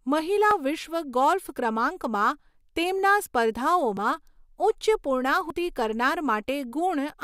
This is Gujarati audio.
મહિલા વિશ્વ ગોલ્ફ ક્રમાંકમાં તેમના સ્પર્ધાઓમાં ઉચ્ચ પુર્ણાહુતી કરનાર માટે ગુણ